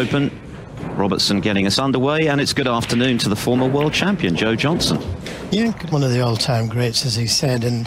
Open. Robertson getting us underway, and it's good afternoon to the former world champion, Joe Johnson. Yeah, one of the all-time greats, as he said, and